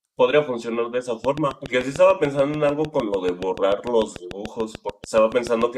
Podría funcionar de esa forma, porque así estaba pensando en algo con lo de borrar los dibujos, porque estaba pensando que